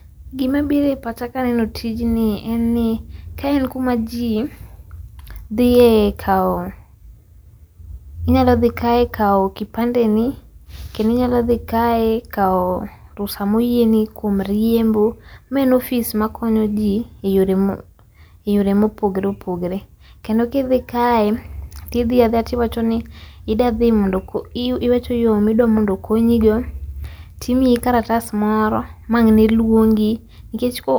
gima bire pacha kaneno tijni en ni ka en kama jii dhie kao inyalo dhi kae kao kipande ni kendo inyalo dhi kae kao rusa moyieni kuom riembo. Ma en ofis makonyo jii eyore ma mopogore opogore kendo kidhi kae tidhi adhiya tiwacho ni iwacho yoo midwani okonyigo timiyi karatas moro mawang' ne luongi nikech ko